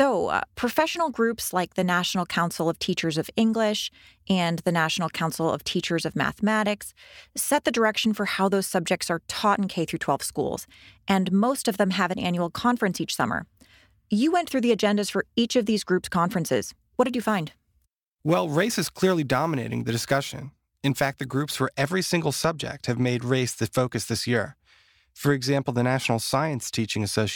So, uh, professional groups like the National Council of Teachers of English and the National Council of Teachers of Mathematics set the direction for how those subjects are taught in K through 12 schools, and most of them have an annual conference each summer. You went through the agendas for each of these groups' conferences. What did you find? Well, race is clearly dominating the discussion. In fact, the groups for every single subject have made race the focus this year. For example, the National Science Teaching